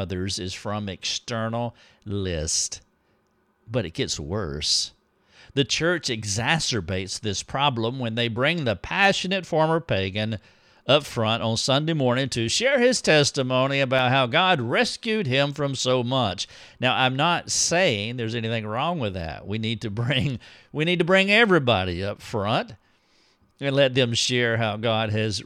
others is from external list. But it gets worse. The church exacerbates this problem when they bring the passionate former pagan up front on Sunday morning to share his testimony about how God rescued him from so much. Now, I'm not saying there's anything wrong with that. We need to bring we need to bring everybody up front and let them share how God has